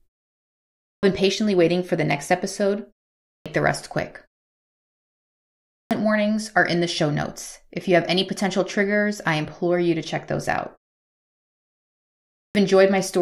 been patiently waiting for the next episode, make the rest quick. Content warnings are in the show notes. If you have any potential triggers, I implore you to check those out. enjoyed my